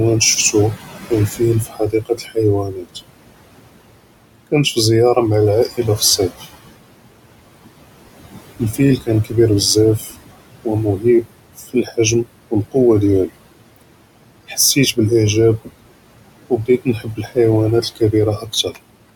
שְׁפְּתוּ כָּאן פִּיל פִּי חַדִּיקַת אֶלְחַיַוָאןַאת, כָּאנְת פִּי זִיַארָה מְעַא אֶלְעַאִלַה פִּי ṣֵיף, אֶלְפִּיל כָּאן כְּבִּיר בְּזַאף פִּלְחָגְ'ם וּמְהַיֵּב פִּלְקוּעָה דִּיַאלוּ, חַסִית בְּאֶלְאִעְג'אב וּבְדִית נְחַבּ אֶלְחַיַוָאןַאת אֶלְכְּבַּארָה אַכְתַר.